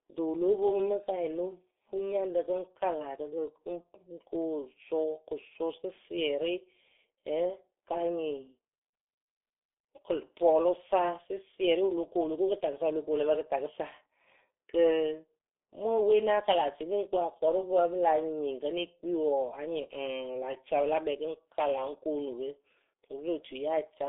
do wɨlo poŋ mɨmɨ kanyɩŋ no fuu nyaŋɖǝ kɨŋ kala rɨ kɨwɨ sʊ kɨ sʊ sɩsɩɛrɩ ɛŋ kanyɩŋ kɨ pʊlʊsa sɩsɩɛrɩ wɨlo koŋ wɨlo ka kɨtakɨsa wɨlo koŋ wɨlǝ pǝ kɨtakɨsa kɨ mɨŋ epwe náa kala otui mɨŋ ku akɔrʊpǝ wǝ pɨla nyɩŋ kǝ ne kpii wɔɔ anyɩŋ ɨŋŋ wɨla ca pɨ la kpɛ kɨŋ kala ŋ koonu pɨ wɨ ri rɨ otui ya